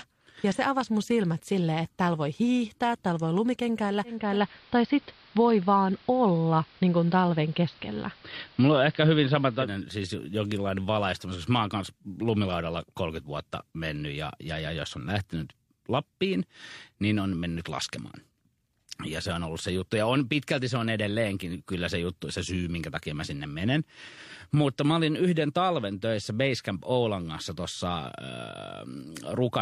Ja se avasi mun silmät silleen, että täällä voi hiihtää, täällä voi lumikenkäillä tai sitten voi vaan olla niin kuin talven keskellä. Mulla on ehkä hyvin samantyyppinen siis jonkinlainen valaistumus, koska mä oon kanssa lumilaudalla 30 vuotta mennyt ja, ja, ja jos on lähtenyt Lappiin, niin on mennyt laskemaan. Ja se on ollut se juttu. Ja on, pitkälti se on edelleenkin kyllä se juttu, se syy, minkä takia mä sinne menen. Mutta mä olin yhden talven töissä Basecamp Oulangassa tuossa äh, Rukan